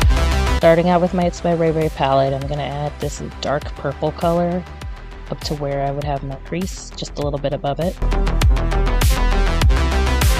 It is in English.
Starting out with my It's My Ray Ray palette, I'm gonna add this dark purple color up to where I would have my crease, just a little bit above it.